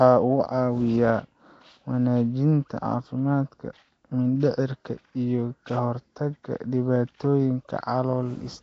uu caawiyaa wanaajinta caafimaadka mindhicirka iyo ka hortagga dhibaatooyinka calool-istaagga.